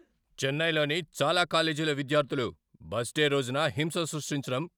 చెన్నైలోని చాలా కాలేజీల విద్యార్థులు బస్ డే రోజున హింస సృష్టించటం